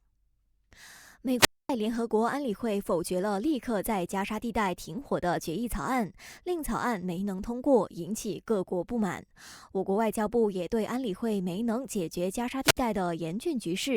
美联合国安理会否决了立刻在加沙地带停火的决议草案，令草案没能通过，引起各国不满。我国外交部也对安理会没能解决加沙带的严峻局势